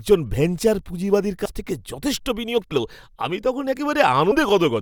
একজন ভেঞ্চার পুঁজিবাদীর থেকে যথেষ্ট বিনিয়োগ পেল, আমি তখন একেবারে আনন্দে গদগদ!